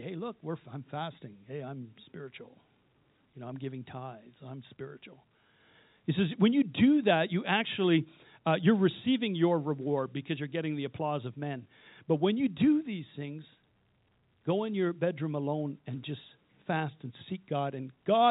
hey, look, we're, I'm fasting. Hey, I'm spiritual. You know, I'm giving tithes. I'm spiritual. He says, when you do that, you actually, uh, you're receiving your reward because you're getting the applause of men. But when you do these things, go in your bedroom alone and just fast and seek God. And God,